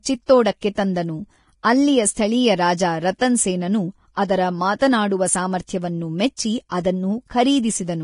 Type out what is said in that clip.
ಚಿತ್ತೋಡಕ್ಕೆ ತಂದನು, ಅಲ್ಲಿಯ ಸ್ಥಳೀಯ ರಾಜ ರತನ್ ಸೇನನು ಅದರ ಮಾತನಾಡುವ ಸಾಮರ್ಥ್ಯವನ್ನು ಮೆಚ್ಚಿ ಅದನ್ನು ಖರೀದಿಸಿದನು.